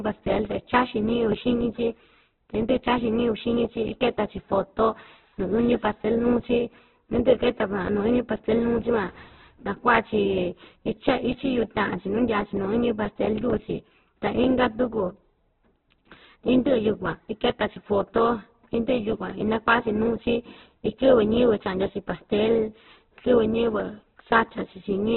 pastel ta ichaxin ñiyɨvɨ xiñi‑chi indɨꞌɨ ichaxin ñiyɨvɨ xiñi‑chi iketa‑chi foto nuu ɨñɨ pastel nuu‑chi indɨꞌɨ iketa nuu ɨñɨ pastel nuu‑chi van ta kuaꞌa‑chi ichaꞌa ichiꞌi yuꞌu taꞌan‑chi nuu ndyaa‑chi nuu ɨñɨ pastel yuꞌu‑chi ta inka tuku indɨꞌɨ yukuan iketa‑chi foto indɨꞌɨ yukuan ina kuaꞌa‑chi nuu‑chi ikɨꞌɨ ñiyɨvɨ chaꞌndya‑chi pastel kɨꞌvɨ ñiyɨvɨ sacha‑chi chiꞌin